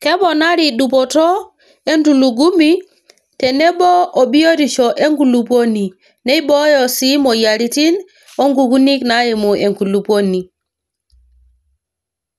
Keponari dupoto entulugumi tenebo obiotisho enkulupuoni ,neibooyo sii moyiaritin oo nkukunik naimu enkulupuoni